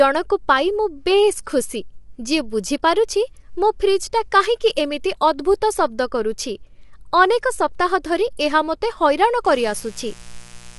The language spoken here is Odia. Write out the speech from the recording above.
ଜଣଙ୍କୁ ପାଇ ମୁଁ ବେଶ୍ ଖୁସି, ଯିଏ ବୁଝି ପାରୁଛି ମୋ ଫ୍ରିଜ୍‌ଟା କାହିଁକି ଏମିତି ଅଦ୍ଭୁତ ଶବ୍ଦ କରୁଛି, ଅନେକ ସପ୍ତାହ ଧରି ଏହା ମୋତେ ହଇରାଣ କରିଆସୁଛି!